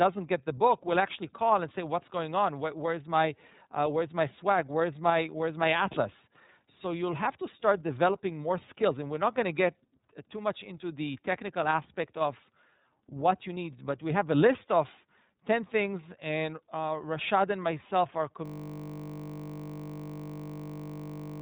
doesn't get the book will actually call and say what's going on Where, where's my uh, where's my swag where's my where's my atlas so you'll have to start developing more skills and we're not going to get uh, too much into the technical aspect of what you need. But we have a list of 10 things, and uh, Rashad and myself are committed information,